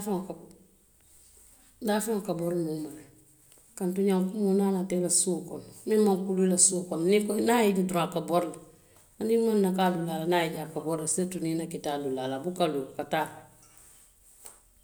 Daafeŋo ka bori le daafeŋo ka bori moo ma le kaatuŋ ñankumoo niŋ a maŋ tara i suo kono, miŋ maŋ kuluu i la suo kono, niŋ a je doroŋ a ka bori le hani maŋ naki a bala la niŋ a ye i je a ka bori le sirituu niŋ i nakita a la niŋ a ye i je, a buka loo, a ka taa le.